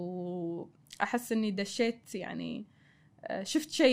واحس اني دشيت يعني آه، شفت شيء